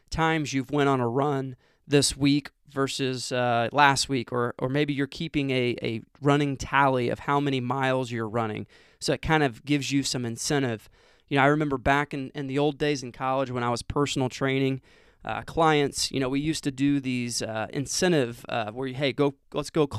times you've went on a run, this week versus uh, last week, or or maybe you're keeping a a running tally of how many miles you're running, so it kind of gives you some incentive. You know, I remember back in, in the old days in college when I was personal training uh, clients. You know, we used to do these uh, incentive uh, where hey, go let's go